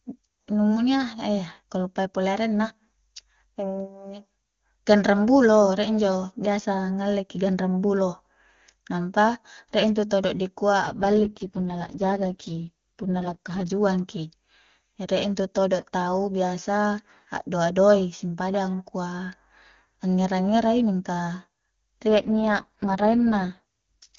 nu ku kallupai pole arenna ganrang bulo rie injo biasa ngalleki ganrang bulo nampa rie intu todo' dikua a'balli ki punna la'jaga ki punna la kahajuang ki, rie intu todo tau biasa a'doa-doa i simpada angkua angngera-ngerai mingka rie nia' maraeng na